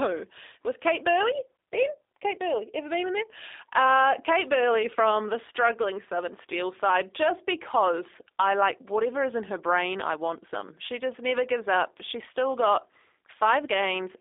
go with Kate Burley. Ben? Kate Burley. Ever been in there? Uh, Kate Burley from the struggling Southern Steel side, just because I like whatever is in her brain, I want some. She just never gives up. She's still got five gains,